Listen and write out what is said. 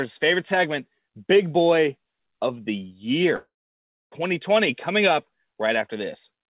favorite segment, Big Boy of the Year 2020 coming up right after this.